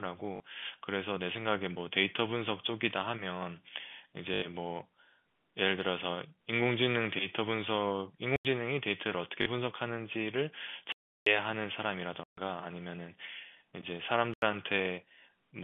하더라고. 그래서 내 생각에 뭐 데이터 분석 쪽이다 하면 이제 뭐 예를 들어서 인공지능 데이터 분석, 인공지능이 데이터를 어떻게 분석하는지를 잘 이해하는 사람이라던가 아니면은 이제 사람들한테